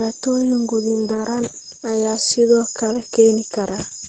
Dhibaatooyin quudin daran ayaa sidoo kale keeni kara.